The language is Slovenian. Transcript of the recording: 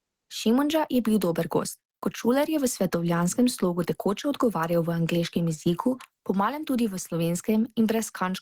Šimundža je bil dober gost, kot Šuler je v svetovljanskem slogu tekoče odgovarjal v angleškem jeziku, po malem tudi v slovenskem, in brez kančka